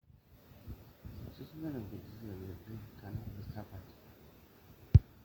ore ebata ewueji orbonko nemeikeno tolchoni